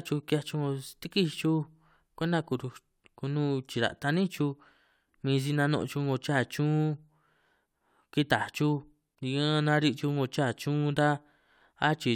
chuj ki'hiaj 'ngo stîkij chuj, kwenta kuruj kunun chìrà' ta'ní chuj min si nano' chuj 'ngo chaà chun kitàj chuj, ni nga nari' chuj 'ngo chaà chun ta achi'ì